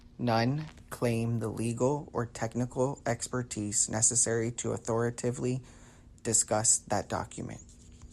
none claim the legal or technical expertise necessary to authoritatively discuss that document.